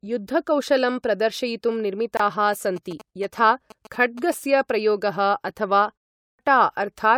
युद्धकौशलं प्रदर्शयितुं निर्मिताः सन्ति, यथा खड्गस्य प्रयोगः अथवा पाटा अर्थात्